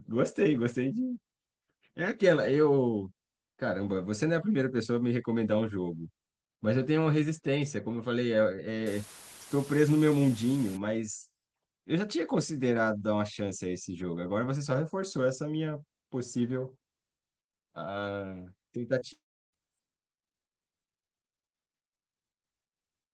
gostei, gostei de... É aquela, eu... Caramba, você não é a primeira pessoa a me recomendar um jogo, mas eu tenho uma resistência, como eu falei, é- é- estou preso no meu mundinho, mas eu já tinha considerado dar uma chance a esse jogo, agora você só reforçou essa minha possível Ah, tentativa.